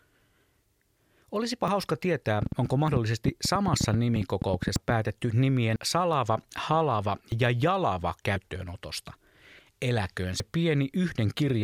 Olisipa hauska tietää, onko mahdollisesti samassa nimikokouksessa päätetty nimien salava, halava ja jalava käyttöönotosta. Eläköön se pieni yhden